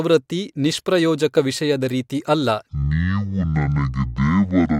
ಪ್ರವೃತ್ತಿ ನಿಷ್ಪ್ರಯೋಜಕ ವಿಷಯದ ರೀತಿ ಅಲ್ಲ ನೀವು ನನಗೆ ದೇವರನ್ನು